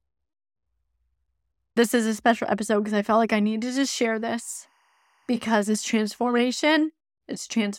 This is a special episode because I felt like I needed to share this because it's transformation, it's